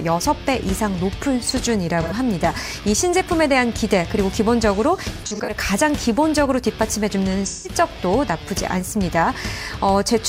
6배 이상 높은 수준이라고 합니다. 이 신제품에 대한 기대 그리고 기본적으로 이 주가를 가장 기본적으로 뒷받침해주는 실적도 나쁘지 않습니다. 어, 제출